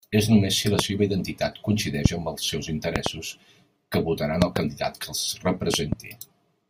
És només si la seva identitat coincideix amb els seus interessos, que votaran el candidat que els representi.